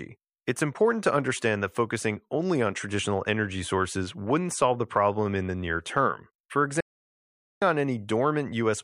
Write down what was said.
It's important to understand that focusing only on traditional energy sources wouldn't solve the problem in the near term. For example, on any dormant U.S.